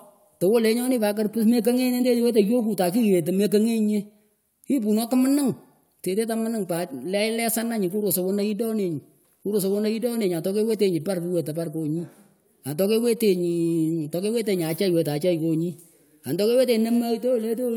towahlenyonih pat karpus mekengenyey lendeh wetah yokuh takiyetuh mekengenyeh kipunoh kiming teteh tah mning pat leh lesanah nanyih kurosah wenah idonenyih kurosah wena idonenyih atokewetenyih par kiwetah par ngoh nyi atokewetenyiih atokewetenyih achay kiwetah parngoh nyih atokewetenyiih namah tyonah le tyonah